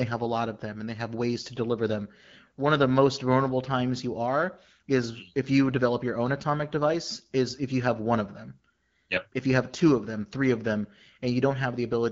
they have a lot of them and they have ways to deliver them one of the most vulnerable times you are is if you develop your own atomic device is if you have one of them Yep. If you have two of them, three of them, and you don't have the ability